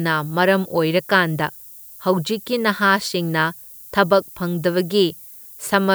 ꯃꯔꯝ ꯑꯣꯏꯔꯀꯥꯟꯗ ꯍꯧꯖꯤꯛꯀꯤ ꯅꯍꯥꯁꯤꯡꯅ ꯊꯕꯛ ꯐꯪꯗꯕꯒꯤ